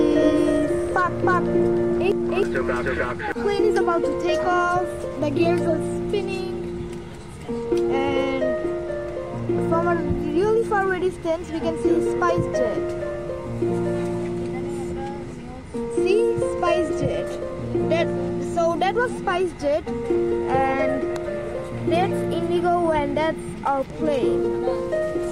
is pop our plane The is about to take off, the gears are spinning, and from a really far away distance we can see Spice Jet. See Spice Jet. That, so that was Spice Jet, and that's Indigo and that's our plane.